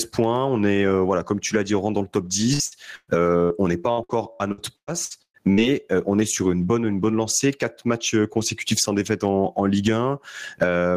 points. On est, voilà, comme tu l'as dit, on rentre dans le top 10. on n'est pas encore à notre place mais on est sur une bonne, lancée. Quatre matchs consécutifs sans défaite en, Ligue 1,